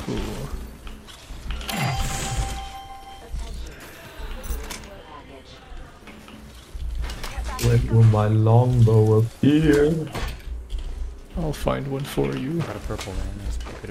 Where will my longbow appear? I'll find one for you. Got a purple man. pretty good